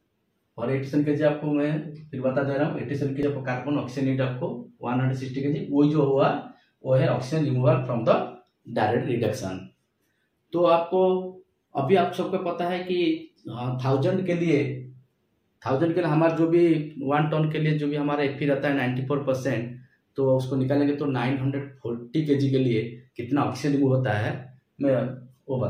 और 87 के जी आपको मैं फिर बता दे रहा हूँ 87 के जी आपको कार्बन ऑक्सीजन आपको 160 के जी वो जो हुआ वो है oxygen removal from the direct reduction तो आपको अभी आप सबको पता है कि थाउजेंड हाँ, के लिए थाउजेंड के लिए हमारा जो भी वन टन के लिए जो भी हमारा एफ रहता है नाइन्टी फोर परसेंट तो उसको निकालेंगे तो nine hundred forty K G के लिए कितना ऑक्सीजन रिमूव होता है मैं वो